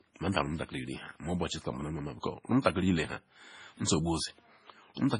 nta ma mutakiri rinha nu obuchi bumanamko ma omutakiri rilenhe